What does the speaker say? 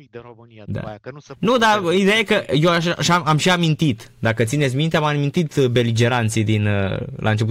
de România da. după aia, că nu se Nu, dar ideea e că eu așa, așa, am și amintit, dacă țineți minte, am amintit uh, beligeranții din, uh, la începutul